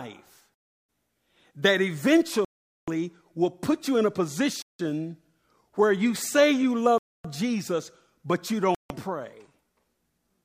that eventually will put you in a position where you say you love Jesus, but you don't pray.